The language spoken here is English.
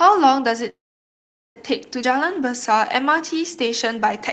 how long does it take to Jalan Besar M R T Station by